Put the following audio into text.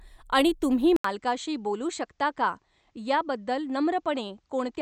आणि तुम्ही मालकाशी बोलू शकता का याबद्दल नम्रपणे कोणत्याही